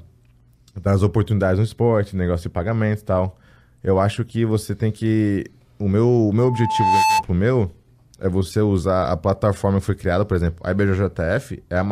das oportunidades no esporte, negócio de pagamento e tal. Eu acho que você tem que. O meu, o meu objetivo, um exemplo meu, é você usar a plataforma que foi criada, por exemplo, a IBJJF é a